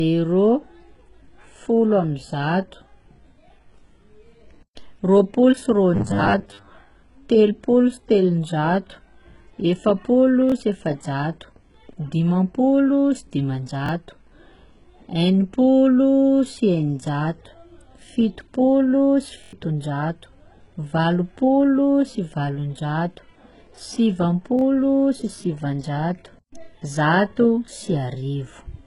Zero, folo amby zato, roa-polo sy roan-jato, telo-polo sy telon-jato, efa-polo sy efa-jato, dimampolo sy dimanjato, eni-polo sy enin-jato, fito-polo sy fiton-jato, valo-polo sy valon-jato, sivam-polo sy sivan-jato, zato sy arivo.